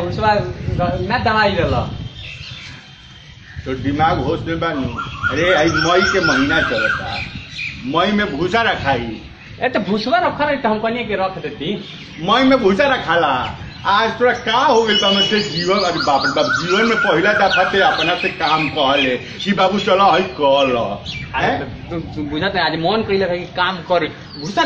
भूसवा ना दवाई तो दिमाग होश में बानी अरे आई मई के महीना चलता मई में भूसा रखाई ए तो भूसवा रखा रही तो हम कनिए के रख देती मई में भूसा रखा ला आज तोरा का हो गई समझ के जीवन अरे बाप रे बाप जीवन में पहला दफा ते अपना से काम कह ले कि बाबू चला चलो हई कल बुझाते आज मन कैले कि काम कर घुसा